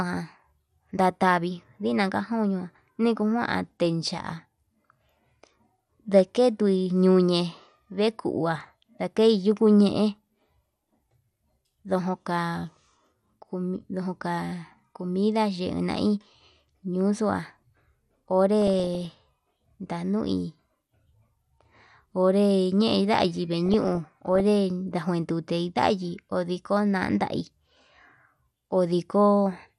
ndatavi ndinanka joño nikujuan tencha ndeketui ñuñe, ndekua ndakei yukuu ñe'e ndojoka kumi ndojo ka'a kumida yeinai ñuxua onre ndanui onrei ndei yanii viñuu onre ndajuin ndute yayi ondiko nandai odiko.